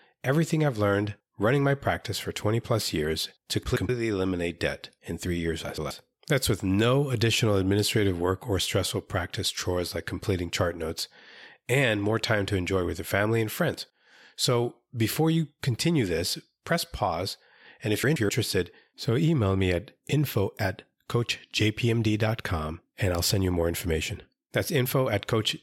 everything I've learned running my practice for 20 plus years to completely eliminate debt in three years or less. That's with no additional administrative work or stressful practice chores like completing chart notes and more time to enjoy with your family and friends. So before you continue this, press pause. And if you're interested, so email me at info at coachjpmd.com, and I'll send you more information. That's info at